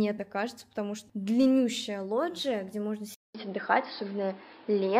это кажется, потому что длиннющая лоджия, где можно сидеть отдыхать, особенно